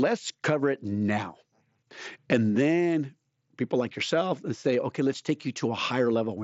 let's cover it now. And then people like yourself and say, okay, let's take you to a higher level. We